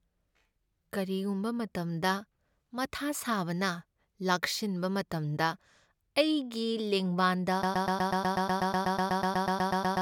ꯀꯔꯤꯒꯨꯝꯕ ꯃꯇꯝꯗ, ꯃꯊꯥ ꯁꯥꯕꯅ ꯂꯥꯛꯁꯤꯟꯕ ꯃꯇꯝꯗ, ꯑꯩꯒꯤ ꯂꯦꯡꯕꯥꯟꯗ